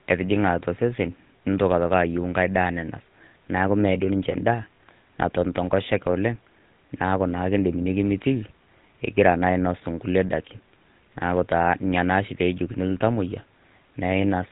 etijing'a atua sesen nintok atoki ayieu nkae daa ninos naku mee doi ninche ndaa naton tenkoshoke oleng naku naa kindim nikimitiki igira naa ainos nkulie dakin naku naa inia naa oshi pejokini iltamoyia meinasa